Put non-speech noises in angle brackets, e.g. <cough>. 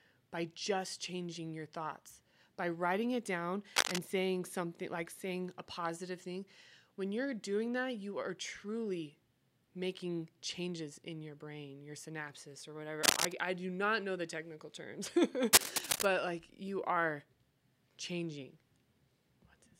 by just changing your thoughts, by writing it down and saying something like saying a positive thing. When you're doing that, you are truly making changes in your brain, your synapses or whatever. I, I do not know the technical terms, <laughs> but like you are changing. What's his